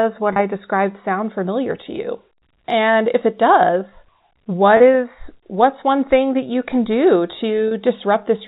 what I described sound familiar to you? And if it does, what is what's one thing that you can do to disrupt this